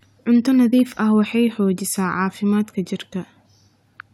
Cunto nadiif ah waxay xoojisaa caafimaadka jidhka.